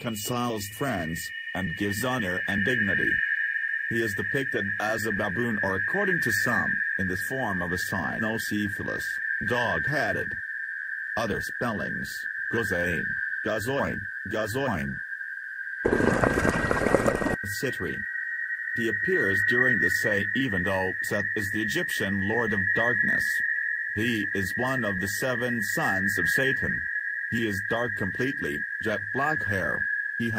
reconciles friends, and gives honor and dignity. He is depicted as a baboon or according to some, in the form of a cynocephalus, dog-headed. Other spellings Gazain, Gazoin, Gazoin. Citrine. He appears during the say even though Set is the Egyptian lord of darkness. He is one of the seven sons of Satan. He is dark completely, jet black hair. He